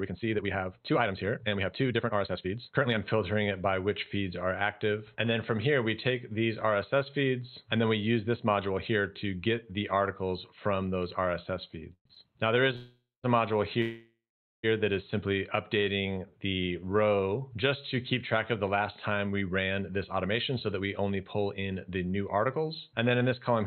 we can see that we have two items here, and we have two different RSS feeds. Currently, I'm filtering it by which feeds are active. And then from here, we take these RSS feeds, and then we use this module here to get the articles from those RSS feeds. Now, there is a module here that is simply updating the row just to keep track of the last time we ran this automation so that we only pull in the new articles. And then in this column